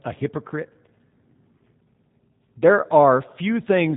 a hypocrite? There are few things